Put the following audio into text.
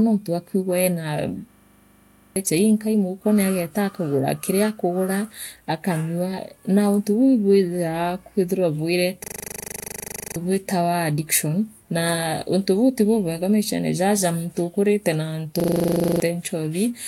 nontu atwigua eena mbecha inkai moukone ageta akagura kire akagura, akanyua na untu buu ibwithi kwethira bwireta bwitawa addiction, naa untu buu ti bubwega maishene jaa